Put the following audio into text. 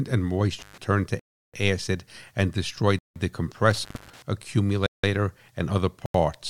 and moisture turned to acid and destroyed the compressor, accumulator, and other parts.